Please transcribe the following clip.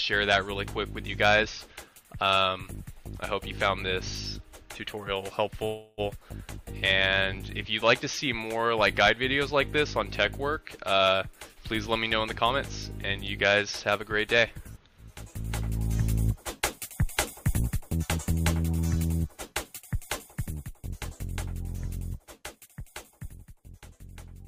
share that really quick with you guys. Um, I hope you found this tutorial helpful. And if you'd like to see more like guide videos like this on tech work, uh, please let me know in the comments, and you guys have a great day.